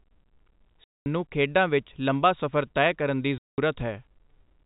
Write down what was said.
ਸਾਨੂੰ ਖੇਡਾਂ ਵਿੱਚ ਲੰਬਾ ਸਫ਼ਰ ਤੈਅ ਕਰਨ ਦੀ ਜ਼ਰੂਰਤ ਹੈ।